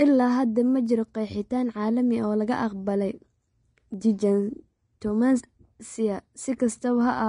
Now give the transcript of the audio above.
Ilaa hadda, ma jiro qeexitaan caalami ah oo la aqbalay gigantomastia; si kastaba ha